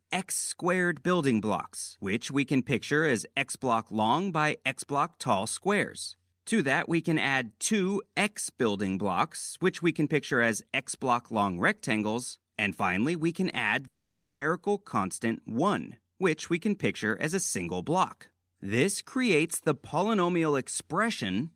x squared building blocks, which we can picture as x block long by x block tall squares. To that, we can add two x building blocks, which we can picture as x block long rectangles. And finally, we can add numerical constant 1, which we can picture as a single block. This creates the polynomial expression